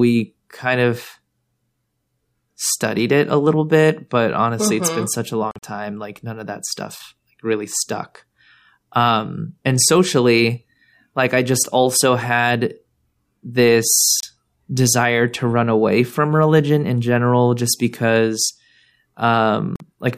we kind of studied it a little bit, but honestly, mm-hmm. it's been mm-hmm. such a long time like none of that stuff really stuck. Um and socially, like I just also had this desire to run away from religion in general just because um like